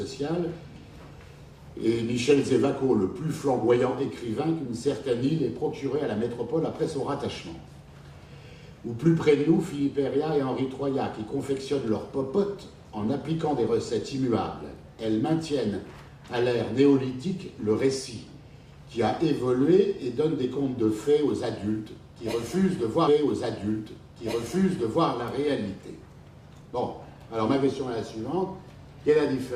social, et Michel Zévaco, le plus flamboyant écrivain qu'une certaine île ait procuré à la métropole après son rattachement. Ou plus près de nous, Philippe Heria et Henri Troya, qui confectionnent leurs popotes en appliquant des recettes immuables. Elles maintiennent à l'ère néolithique le récit, qui a évolué et donne des contes de faits aux adultes, qui refusent de voir la réalité. Bon, alors ma question est la suivante. Quelle est la